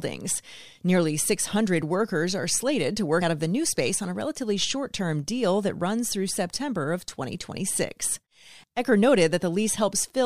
buildings. Nearly 600 workers are slated to work out of the new space on a relatively short term deal that runs through September of 2026. Ecker noted that the lease helps fill